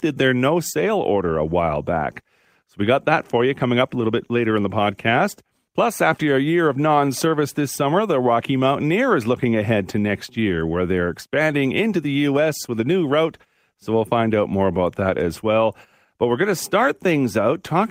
their no sail order a while back. So we got that for you coming up a little bit later in the podcast. Plus, after a year of non service this summer, the Rocky Mountaineer is looking ahead to next year, where they're expanding into the U.S. with a new route. So we'll find out more about that as well. But we're going to start things out talking